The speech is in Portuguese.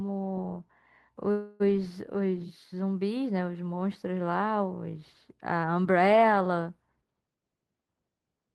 Como os, os zumbis, né? Os monstros lá, os, a Umbrella,